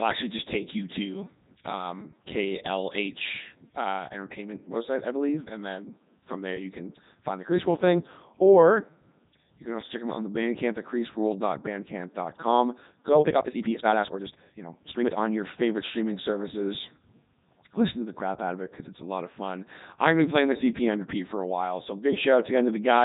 will actually just take you to um, KLH uh, Entertainment website, I believe. And then from there, you can find the Crease Rule thing. Or you can also check them out on the Bandcamp, thecreaserule.bandcamp.com. Go pick up this EP. It's badass. Or just, you know, stream it on your favorite streaming services listen to the crap out of it because it's a lot of fun. I'm going to be playing this EP on repeat for a while. So big shout outs again to the guys